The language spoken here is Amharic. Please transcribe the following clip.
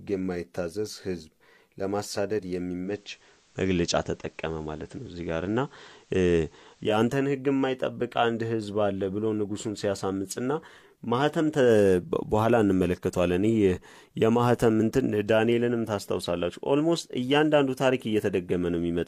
የማይታዘዝ ህዝብ ለማሳደድ የሚመች መግለጫ ተጠቀመ ማለት ነው እዚህ ጋር እና የአንተን ህግ የማይጠብቅ አንድ ህዝብ አለ ብሎ ንጉሱን ሲያሳምጽና ማህተም በኋላ እንመለከተዋለን። ይህ የማህተም እንትን ዳንኤልንም ታስታውሳላችሁ። ኦልሞስት እያንዳንዱ ታሪክ እየተደገመ ነው የሚመጣው።